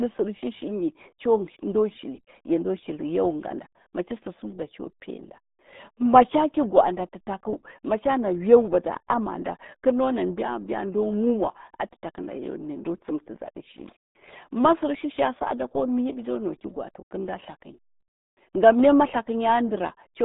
sɚr shi shi nyi cho ngɚ ndo shili ya ndo shili yau ganda, macha sɚr sɚmɚ da cho piya nda macha ki gwaanda tɚtakɚu macha na wew mada ama nda kɚr ndo na na mbia-mbia ndo nowa a atɚ takɚ nda ya ndo tsɚmɚtɚ dzdɚ shili ma sɚr shishi sah ada ko mihibi do nau ki gwa’ati wa kɚl tlakɚnyi ngam mya ma tlakɚ nya ndɚra cho